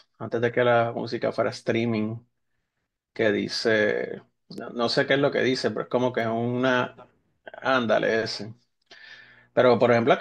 antes de que la música fuera streaming, que dice, no, no sé qué es lo que dice, pero es como que es una, ándale ese. Pero por ejemplo, a